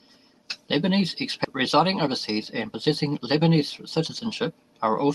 Lebanese expatriates residing overseas and possessing Lebanese citizenship are also